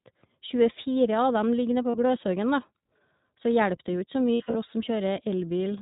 tjuefire av dem ligger nedpå Gløshaugen, da, så hjelper det jo itj så mye for oss som kjører elbil